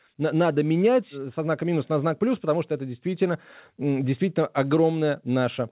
на, надо менять со знака минус на знак плюс, потому что это действительно, действительно огромное наше